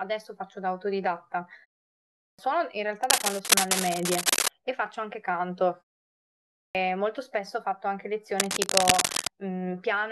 adesso faccio da autodidatta. suono in realtà da quando sono alle medie e faccio anche canto. E molto spesso ho fatto anche lezioni tipo mm, piano